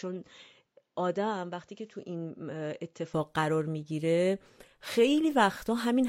چون آدم وقتی که تو این اتفاق قرار میگیره خیلی وقتا همین